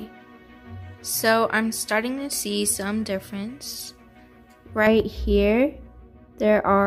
So I'm starting to see some difference. Right here, there are